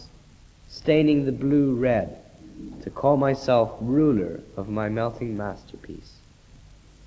staining the blue red, to call myself ruler of my melting masterpiece.